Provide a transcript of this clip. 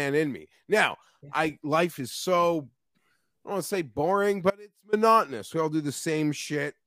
in me. Now, I life is so I don't want to say boring, but monotonous. We all do the same shit